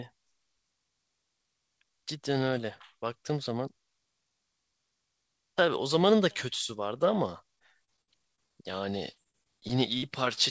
Cidden öyle. Baktığım zaman tabii o zamanın da kötüsü vardı ama yani yine iyi parça